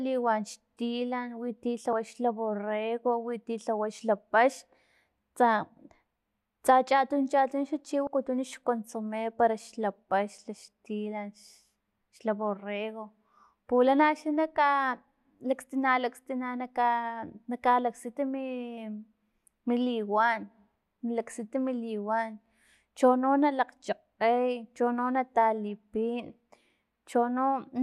liwan xtilan, winti lhawa xla borrego, winti lhawa xlapaxn, tsa tsa chatun chatun xa chi wakutun xconsome paraxla paxn xla xtilan xlaborrego pulana xa naka lakstina lakstina naka naka laksita mi- miliwan nalaksita mi liwan chono nalakgchakgey, chono natalipin, chono